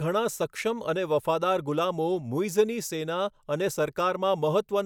ઘણા સક્ષમ અને વફાદાર ગુલામો મુઈઝની સેના અને સરકારમાં મહત્ત્વના